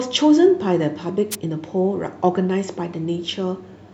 chosen by the public in a poll organised by the Nature